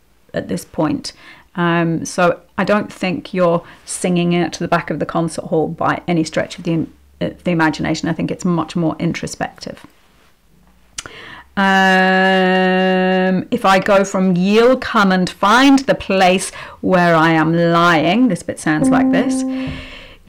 at this point. Um, so I don't think you're singing it to the back of the concert hall by any stretch of the uh, the imagination. I think it's much more introspective. Um, if I go from you'll come and find the place where I am lying, this bit sounds like this.